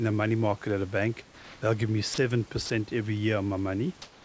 a money market at a bank, they'll give me 7% every year on my money.